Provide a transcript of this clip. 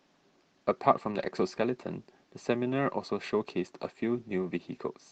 apart from the exoskeleton the seminar also showcased a few new vehicles